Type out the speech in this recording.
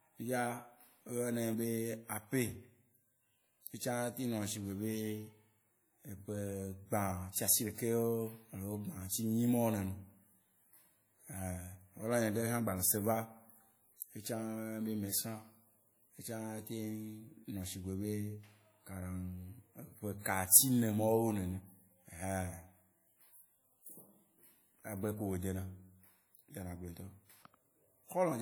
fifia wó yɔ nae be Ape. Yetsã ate nɔ si gbe be eƒe gbã ti asi ɖeke wó alo gbã ti enyi mawó nene. Xɔlɔ nye ɖe tsã gba le seva. Yetsã wó yɔ nae be Mesan. Yetsã ete nɔ shigbe be eƒe ka ti ene mawo nene. Ɛhɛ. Agble kpo be dena. Ede na agble ŋutɔ. Xɔlɔ